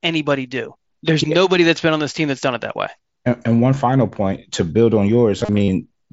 anybody do. There's yeah. nobody that's been on this team that's done it that way. And, and one final point to build on yours. I mean,